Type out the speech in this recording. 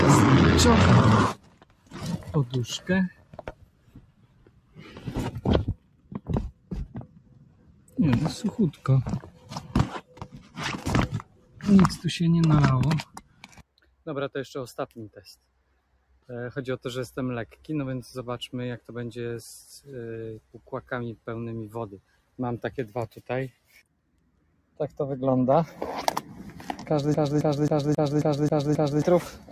jest? Wyciągam poduszkę. Nie no, suchutko. Nic tu się nie nalało. Dobra, to jeszcze ostatni test. E, chodzi o to, że jestem lekki, no więc zobaczmy jak to będzie z pukłakami e, pełnymi wody. Mam takie dwa tutaj. Tak to wygląda. Każdy litrów,